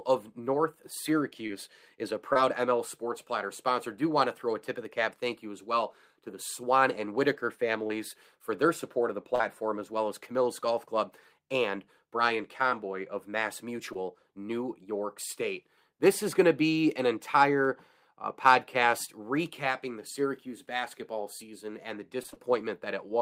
of North Syracuse is a proud ML Sports Platter sponsor. Do want to throw a tip of the cap thank you as well to the Swan and Whitaker families for their support of the platform, as well as Camillus Golf Club and Brian Comboy of Mass Mutual, New York State. This is going to be an entire uh, podcast recapping the Syracuse basketball season and the disappointment that it